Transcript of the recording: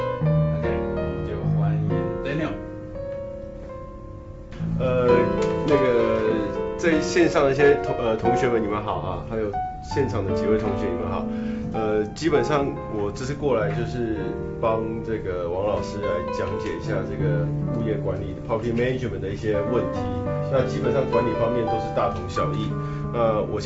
OK，我们就欢迎 Daniel。呃。在线上的一些同呃同学们，你们好啊！还有现场的几位同学，你们好。呃，基本上我这次过来就是帮这个王老师来讲解一下这个物业管理 （property management） 的一些问题。那基本上管理方面都是大同小异。呃，我